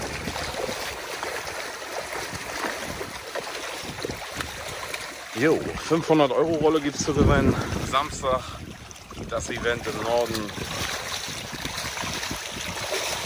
Jo, 500 Euro Rolle gibt es zu gewinnen. Samstag das Event im Norden.